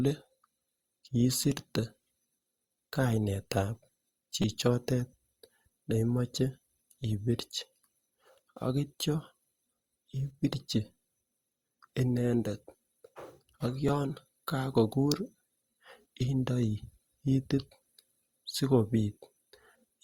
olekiisirte kainet ab chichotet neimoche ibirchi, ak kitya ibirchi inendet, ak yoon kakokur indoi itit sikobit